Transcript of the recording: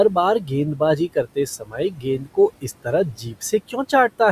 हर बार गेंदबाजी करते समय गेंद को इस तरह जीभ से क्यों चाटता